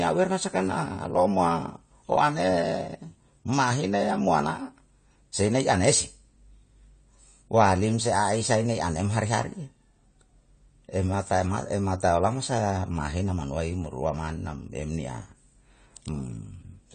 werna sakana alo'o ma o ane mahina yammuana, seina ei anesi, walim se aisa ineim hari hari, ei mata elamo saiya mahena manuwai mo rua mannam lei niya,